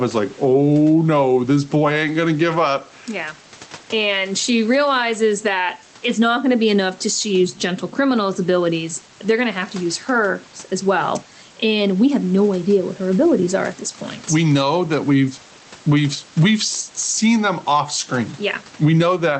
is like, "Oh no, this boy ain't going to give up." Yeah. And she realizes that it's not going to be enough just to use gentle criminal's abilities. They're going to have to use her as well. And we have no idea what her abilities are at this point. We know that we've we've we've seen them off screen. Yeah. We know that